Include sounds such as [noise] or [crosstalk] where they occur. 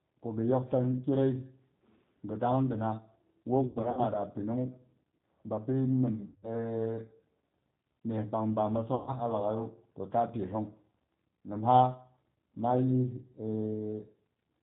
ko ghi yok tani kirei ghi dangdina wook guna, mada pinungwu. Bapi nim tayi laghai yu toh ta pi hung. Nimha maa yi [hesitation]